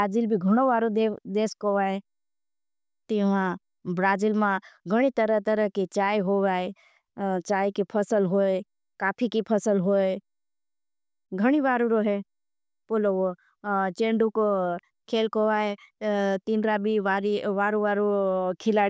ब्राजिल भी गणो वारो देश को वाई तीहां ब्राजिल मां गणी तरह। तरह की चाय हो वाई चाय की फसल होई काफी की फसल होई। गणी वारो रोहे पुलोगो चेंडू को खेल को वाई तीन राबी वारो वारो। खिलाडी